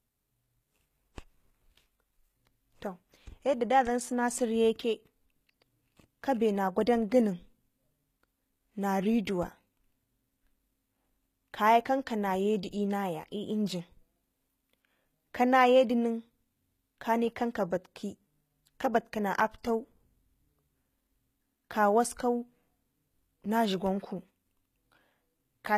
to yadda da dlan sina sɘrye ke kabena gwadan gɘnin na riduwa kaya kan ka nayedu i'naya i'engine kanaye dinen kani kanka bakti ka baktina aptau ka waskau na dlugwanku ka